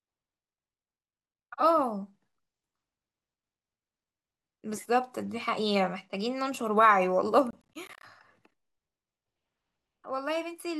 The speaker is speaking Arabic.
اه بالظبط دي حقيقه محتاجين ننشر وعي والله والله يا بنتي